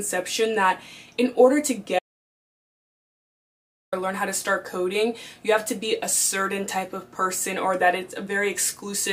misconception that in order to get or learn how to start coding, you have to be a certain type of person or that it's a very exclusive